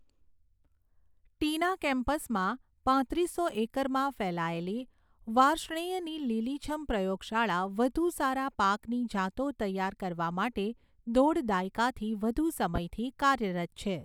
ટીના કેમ્પસમાં પાંત્રીસો એકરમાં ફેલાયેલી વાર્ષ્ણેયની લીલીછમ પ્રયોગશાળા વધુ સારા પાકની જાતો તૈયાર કરવા માટે દોઢ દાયકાથી વધુ સમયથી કાર્યરત છે.